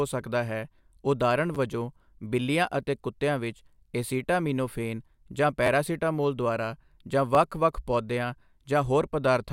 ਸਕਦਾ ਹੈ, ਉਦਾਹਰਣ ਵਜੋਂ ਬਿੱਲੀਆਂ ਅਤੇ ਕੁੱਤਿਆਂ ਵਿੱਚ ਏਸੀਟਾਮਿਨੋਫੇਨ ਜਾਂ ਪੈਰਾਸੀਟਾਮੋਲ ਦੁਆਰਾ, ਜਾਂ ਵੱਖ ਵੱਖ ਪੌਦਿਆਂ ਜਾਂ ਹੋਰ ਪਦਾਰਥਾਂ